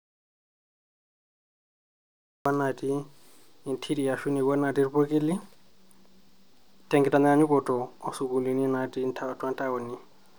nekuaa natii interior arashu nekua natii ilpurkeli tenkitanyakukoto oosukuluni natii atua ntaoni